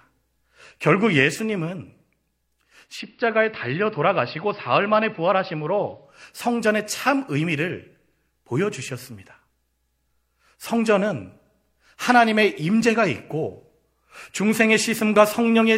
결국 예수님은 십자가에 달려 돌아가시고 사흘 만에 부활하심으로 성전의 참 의미를 보여주셨습니다. 성전은 하나님의 임재가 있고 중생의 씻음과 성령의